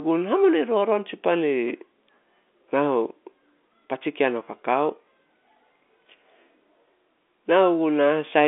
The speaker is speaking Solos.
gun, hamonei roron tsi pan patsik yana o kakao, nao gunah,